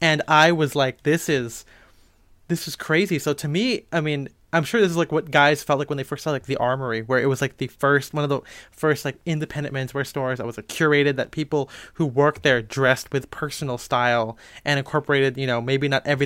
and I was like, this is, this is crazy. So to me, I mean, I'm sure this is like what guys felt like when they first saw like the Armory, where it was like the first one of the first like independent menswear stores that was like curated that people who worked there dressed with personal style and incorporated, you know, maybe not everything